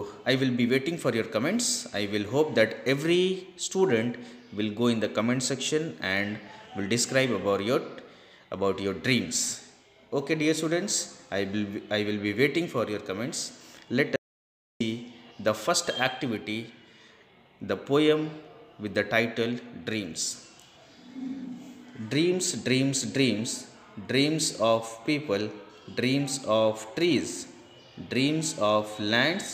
i will be waiting for your comments i will hope that every student will go in the comment section and will describe about your about your dreams okay dear students i will i will be waiting for your comments let see the first activity, the poem with the title Dreams. Dreams, dreams, dreams, dreams of people, dreams of trees, dreams of lands,